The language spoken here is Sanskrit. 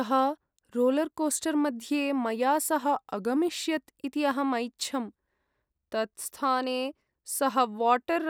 रोलर्कोस्टर्मध्ये मया सह अगमिष्यत् इति अहं ऐच्छम्, तत्स्थाने सः वाटर्